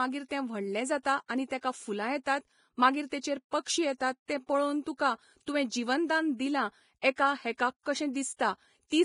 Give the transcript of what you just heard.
मागीर तें व्हडलें जाता आनी तेंका फुलां येतात मागीर तेचेर पक्षी येतात ते पळोवन तुका तुवें जिवनदान दिलां एका हेका कशें दिसता तीच